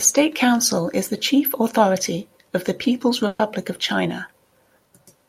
State Council is the chief authority of the People's Republic of China.